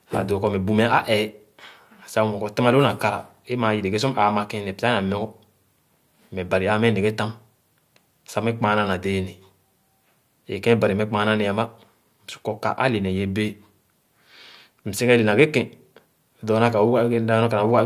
Ã dõõ kɔ bu meh a'ẽẽ sah mue kɔ téma lõõ na kara é mãã yere ghe sor m-ãã makẽn ne pya na muogɔ meh Bari ãã meh neh ghe é tam sah me kpããnà na dẽẽ neh. Ẽ kẽ Bari meh kpããnà ne ãmã, m̃ kɔ ka ãle ne yẽ bee. Msi ké le na ghe kẽ, dɔɔna ka wuga, dɔɔna ka na wuga e’